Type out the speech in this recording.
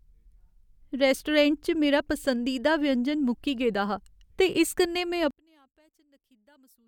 restaurant च मेरा पसंदीदा व्यंजन मुक्की गेदा हा ते इस कन्नै में अपने आपै च नखिद्धा मसूस